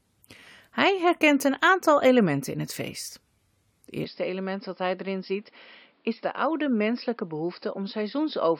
Hij herkent een aantal elementen in het feest. Het eerste element dat hij erin ziet is de oude menselijke behoefte om seizoensovergangen